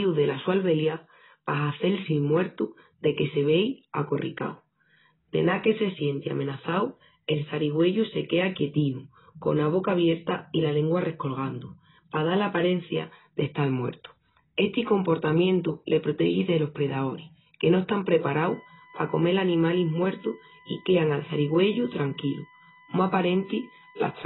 dela su albeliá pa hazel-si'l muertu deque se vei acorricau. De ná que se sienti amenazau, el çarigüeyu se quea quietinu, cona boca abierta i la lengua rescolgandu, pa dal aparencia d'estal muertu. Esti comportamientu le protegi delos predaoris, que no están preparaus pa comel animalis muertus i quean al çarigüeyu tranquilu. Mu aparenti la